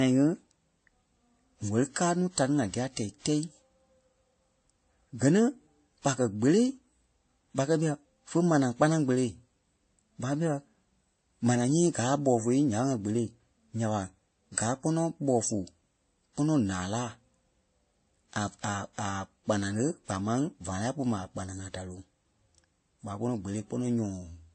ŋai ŋí wɛ̀li kaa núu ta ní ŋai tɛi-tɛ́i. Gɛ ni ɓa kɛ́ kpele ɓa kɛ́ ɓîɛ vé manaa kpanaŋ kpele ɓa kɛ ɓîɛ manaa nyii gáa ɓɔɔ-fui nya ɓe ŋa kpele, nya ɓa gaa kpɔnɔ ɓɔɔ-fui, kpɔnɔ laa láa a- a- a- kpanaŋ ti kpaa máŋ fãai laɣɛ pú ma a kpanaŋ a da loŋ ɓa kpɔnɔ kpele kpɔnɔ nyɔ,